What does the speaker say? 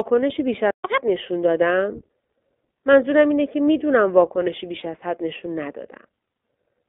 واکنشی بیش از حد نشون دادم؟ منظورم اینه که میدونم واکنشی بیش از حد نشون ندادم.